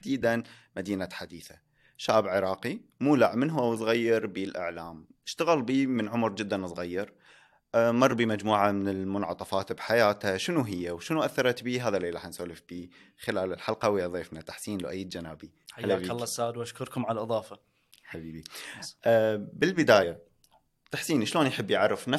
وتحديدا مدينه حديثه. شاب عراقي مولع من هو صغير بالاعلام، اشتغل به من عمر جدا صغير. آه، مر بمجموعة من المنعطفات بحياته شنو هي وشنو أثرت به هذا اللي راح نسولف به خلال الحلقة ويا ضيفنا تحسين لؤي الجنابي حياك الله سعد وأشكركم على الإضافة حبيبي أه بالبداية تحسين شلون يحب يعرف